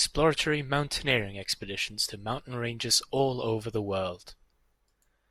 exploratory mountaineering expeditions to mountain ranges all over the world.